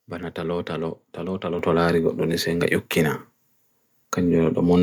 Barna talo talo talo talo talo talaari go do niseenga yuki na kanyu lo do